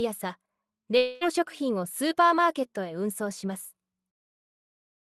朝冷凍食品をスーパーマーケットへ運送します